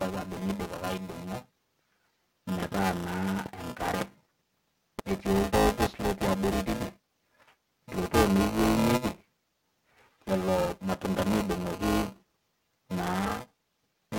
fakadonii eidipaki aidong'o metaa naa enkare. Netii oltoo pus otii abori teine, ilo too naa ewounieki lelo matundani oidong'oki naa